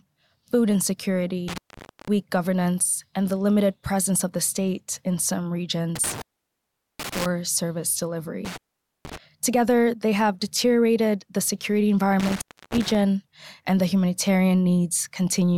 food insecurity, weak governance, and the limited presence of the state in some regions, poor service delivery. Together, they have deteriorated the security environment region, and the humanitarian needs continue